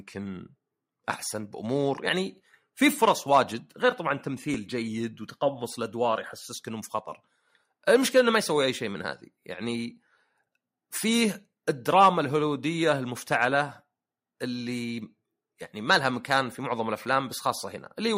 يمكن احسن بامور يعني في فرص واجد غير طبعا تمثيل جيد وتقمص الادوار يحسسك انهم في خطر المشكله انه ما يسوي اي شيء من هذه يعني فيه الدراما الهوليوديه المفتعله اللي يعني ما لها مكان في معظم الافلام بس خاصه هنا اللي